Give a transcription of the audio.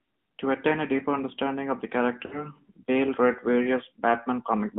To attain a deeper understanding of the character, Bale read various Batman comic